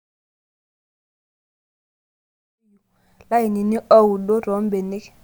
Ore rbulabol lenkeeya oo mbenek naa kelioyu lainini ooudo too mbenek.